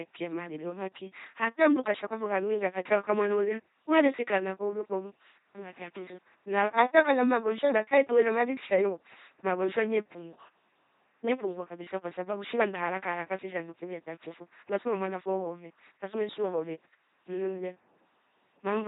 tuvakye maadili onaki hata mndu kasha kwavo kanuinga katia kwamo nolia weresi sika nako kolulu matatizo. na atakala mmagonjwa daka itweve maadi ntishayo magonjwa nyepungua nyepungua kabisa kwasabu shiva ndaa haraka haraka sishandu kuverta tiofo lazima mwana fuo wuove lazima nsio wove nimgwe mambwa